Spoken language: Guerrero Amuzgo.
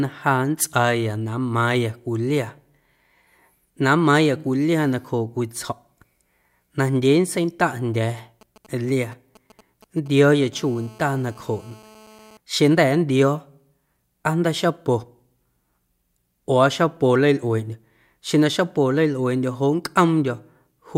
na ja nntsꞌaaya na nmaaⁿya cwii liaa, na nmaaⁿya cwii liaa nacjooꞌ cwii tsjo̱ꞌ najndyee nntseindaꞌjndyee liaa nntio̱o̱ya chjoowiꞌ ndaa nacjooꞌnaꞌ xeⁿjnda̱ nntio̱o̱ aa jnda̱a̱ xapo oo aa xapo nleilꞌueeꞌndyo̱ xeⁿ na xapo nleilꞌueeꞌndyo̱ joꞌ nncꞌoomndyo̱